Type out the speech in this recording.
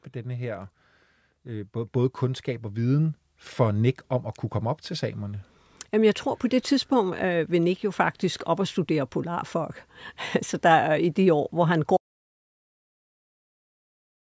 denne her øh, både kundskab og viden for Nick om at kunne komme op til samerne? Jamen, jeg tror på det tidspunkt øh, vil Nick jo faktisk op og studere polarfolk. så der er i de år, hvor han går og,